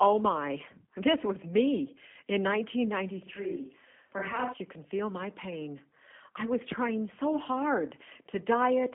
Oh my, this was me in 1993. Perhaps you can feel my pain. I was trying so hard to diet